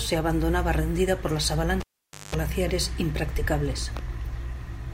se abandonaba rendida por las avalanchas glaciares impracticables.